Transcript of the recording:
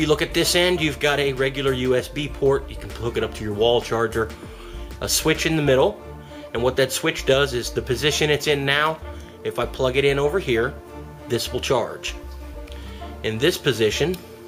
you look at this end, you've got a regular USB port. You can hook it up to your wall charger a switch in the middle. And what that switch does is the position it's in now, if I plug it in over here, this will charge. In this position,